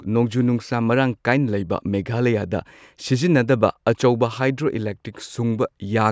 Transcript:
ꯅꯣꯡꯖꯨ ꯅꯨꯡꯁꯥ ꯃꯔꯥꯡ ꯀꯥꯏꯅ ꯂꯩꯕ ꯃꯦꯘꯂꯥꯌꯥꯗ ꯁꯤꯖꯤꯟꯅꯗꯕ ꯑꯆꯧꯕ ꯍꯥꯏꯗ꯭ꯔꯣꯏꯂꯦꯛꯇ꯭ꯔꯤꯛ ꯁꯨꯡꯕ